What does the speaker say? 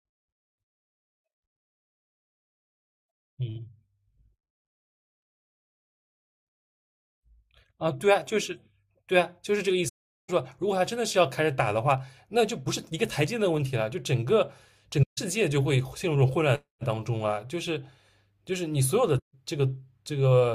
嗯。啊，对啊，就是对啊，就是这个意思。说，如果他真的是要开始打的话，那就不是一个台阶的问题了，就整个整世界就会陷入这种混乱当中啊。就是就是你所有的这个这个